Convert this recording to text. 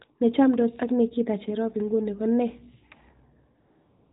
Ne chomndos ak nikita cherop inguni konee